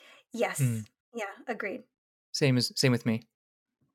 yes mm. yeah agreed same as same with me